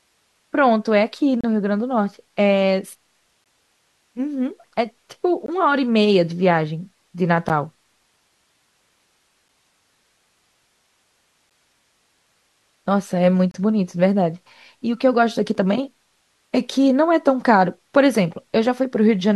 pronto, é aqui no Rio Grande do Norte. É, uhum, é tipo uma hora e meia de viagem de Natal. Nossa, é muito bonito, de verdade. E o que eu gosto daqui também É que não é tão caro. Por exemplo, eu já fui para o Rio de